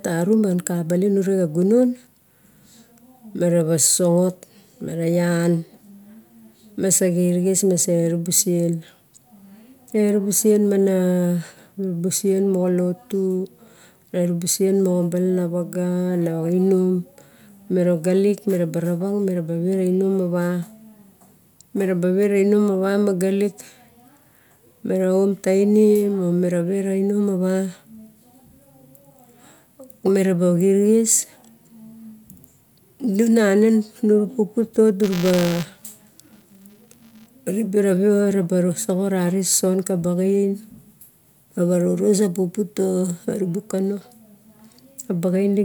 tarum va ka balin ure xa gunonm mera sosongot mera ian me saxirixis me sa erubusen. Erubusen moxa lotu, erubusen moxa balan na vago. Naimon magalik, mera ba vera inom awa magalik mera oin tainim o mera vera inom awa. Mera ba xirixis nu nanan ru pupu to duraba ribe ra wiau ra ba soxot ra arisoson ka baxain rawa roros a pupu to a rubuk kano. A baxain